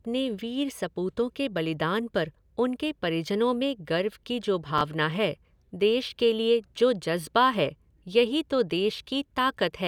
अपने वीर सपूतों के बलिदान पर उनके परिजनों में गर्व की जो भावना है, देश के लिए जो जज़्बा है, यही तो देश की ताकत है।